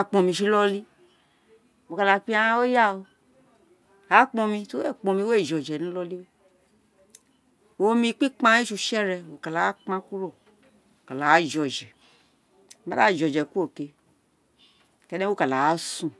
kpan omi si inoli mo ka da kpe aghan aghan rakpan omi ira ti we kpan ami we je̱ o̱je̱ ni inoli we̱ omi kpikpan owun ré sé use̱ re, kpan kuro, wo kawa je̱ oje̱ wo ma da je̱ oje̱ kuro o ke̱, kenekun ka rasun